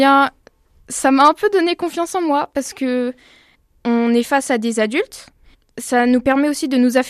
bien, ça m'a un peu donné confiance en moi parce que on est face à des adultes. Ça nous permet aussi de nous